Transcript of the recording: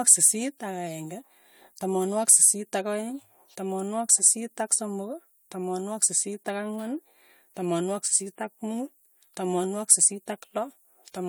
sisiit ak akeng'e, tamanwogik sisiit ak aeng', tamanwogik sisiit ak somok, tamanwogik sisiit ak ang'wan, tamanwogik sisiit ak muut, tamanwogik sisiit ak loo,